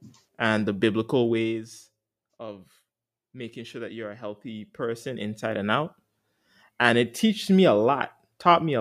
and the biblical ways of making sure that you're a healthy person inside and out. And it teaches me a lot, taught me a